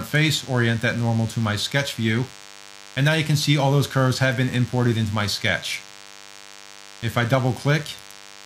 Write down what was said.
face, orient that normal to my sketch view. And now you can see all those curves have been imported into my sketch. If I double click,